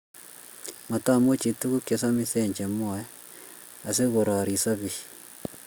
matamuchi tugukche samisen che mwoe asikurorisot biik